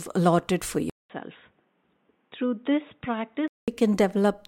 allotted for yourself. Through this practice, we can develop